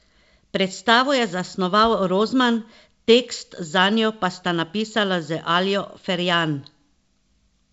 Predstavo je zasnoval Rozman, tekst zanjo pa sta napisala z Aljo Ferjan.